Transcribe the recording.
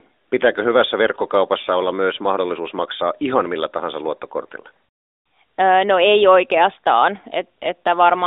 Pitääkö hyvässä verkkokaupassa olla myös mahdollisuus maksaa ihan millä tahansa luottokortilla? No ei oikeastaan, että varmaan